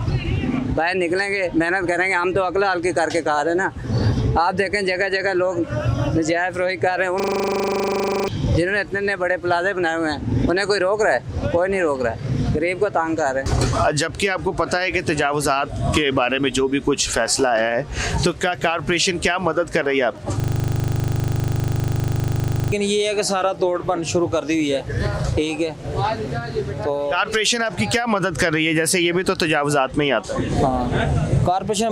बाहर निकलेंगे मेहनत करेंगे हम तो अगला हल्की करके खा रहे हैं ना आप देखें जगह जगह लोग नजायज फरोही कर रहे हैं जिन्होंने इतने इतने बड़े प्लाजे बनाए हुए हैं उन्हें कोई रोक रहा है कोई नहीं रोक रहा है गरीब का तंग कर रहे हैं जबकि आपको पता है कि तजावजात के बारे में जो भी कुछ फैसला आया है तो क्या कारपोरेशन क्या मदद कर रही है आप लेकिन ये है कि सारा तोड़ बन शुरू कर दी हुई है ठीक है तो कारपोरेशन आपकी क्या मदद कर रही है जैसे ये भी तो तजावजात में ही आता है हाँ कारपोरेशन